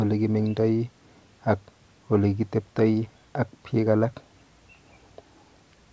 ole kimengtoi ak olekiteptoi ak piik alak